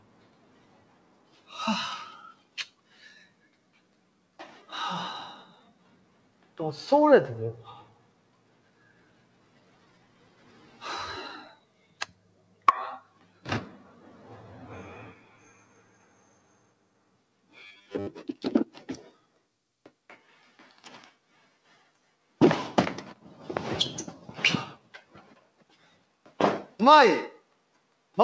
တော်ဆိုးတဲ့သူပဲကွာမမကြီးမမ